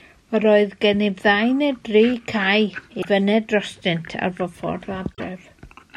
Yr oedd gennyf ddu neu dri cae fyned drostynt ar fy ffordd adref.